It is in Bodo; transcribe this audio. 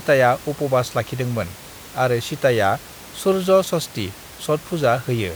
सीताया उपवास लाखिदोंमोन आरो सीताया सुर्य षष्ठी / छठ पुजा होयो।